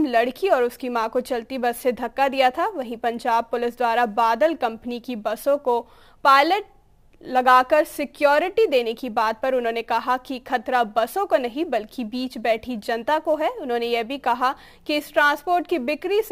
लड़की और उसकी मां को चलती बस से धक्का दिया था वहीं पंजाब पुलिस द्वारा बादल कंपनी की बसों को पायलट लगाकर सिक्योरिटी देने की बात पर उन्होंने कहा कि खतरा बसों को नहीं बल्कि बीच बैठी जनता को है उन्होंने यह भी कहा कि इस ट्रांसपोर्ट की बिक्री